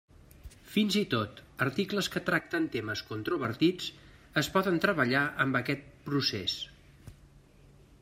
Fins i tot, articles que tracten temes controvertits es poden treballar amb aquest procés.